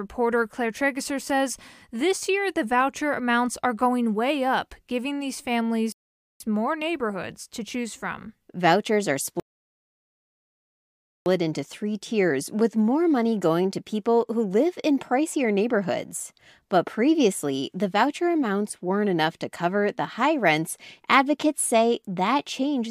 reporter Claire Trageser says this year the voucher amounts are going way up, giving these families more neighborhoods to choose from. Vouchers are split into three tiers, with more money going to people who live in pricier neighborhoods. But previously, the voucher amounts weren't enough to cover the high rents. Advocates say that changed